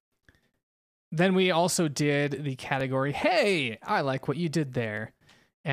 Then we also did the category Hey, I like what you did there.